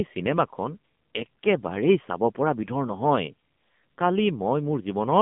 চিনেমাখন একেবাৰেই চাব পৰা বিধৰ নহয়। কালি মই মোৰ জীৱনৰ